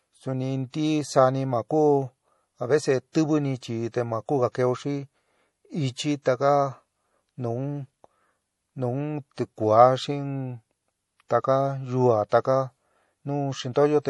suni ntisaáni ma ku a vece tiwi ni chií te ma kuúga keo xi ichí taka nun nun ticuá xi taka yua taka nuu xintoyo